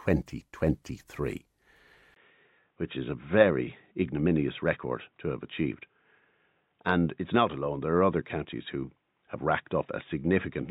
2023, which is a very ignominious record to have achieved. And it's not alone. There are other counties who have racked up a significant